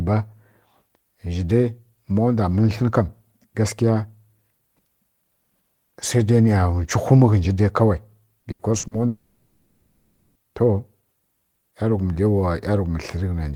ba ma ndwa mǝl tlǝn kam gaskiya nsai dai niya nwchu whum ghǝnji dai kawai don ma to ˈyarughumǝ dai wa ˈyarughum tlǝri rǝ ghǝna